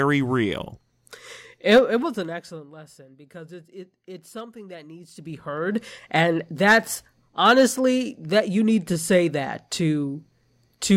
real. It, it was an excellent lesson because it, it it's something that needs to be heard, and that's honestly that you need to say that to to